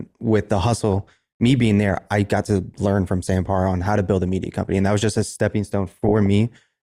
with the hustle me being there, I got to learn from Sam Parr on how to build a media company. And that was just a stepping stone for me